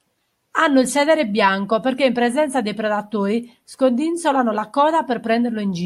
Hanno il sedere bianco perché in presenza dei predatori scodinzolano la coda per prenderlo in giro